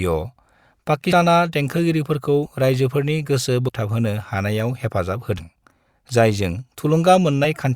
पाकिस्तानआ देंखोगिरिफोरखौ रायजोफोरनि गोसो बोखथाबहोनो हानायाव हेफाजाब होदों, जायजों थुलुंगा मोननाय